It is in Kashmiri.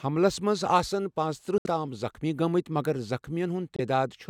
حملَس منٛز آسَن پانژترٕہ تام زخمی گٔمٕتہِ ، مگر زخمیَن ہٕنٛز تعداد چھَنہٕ